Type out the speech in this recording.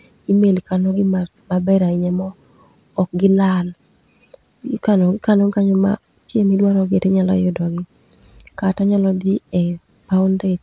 Imel kano gi maber ahinya mo, ok gilal. Ikano ikano gi kanyo ma chiemng' midwarogi tinyalo yudo gi. Kata onyalo dhie e paw ndege